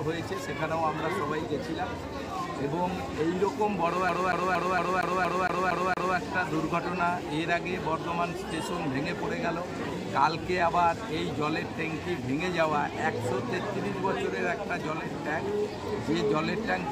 হয়েছে সেখানেও আমরা সবাই গেছিলাম এবং এই রকম বড় একটা দুর্ঘটনা এর আগে বর্ধমান স্টেশন ভেঙে পড়ে গেল কালকে আবার এই জলের ট্যাঙ্কি ভেঙে যাওয়া একশো তেত্রিশ বছরের একটা জলের ট্যাঙ্ক যে জলের ট্যাঙ্কে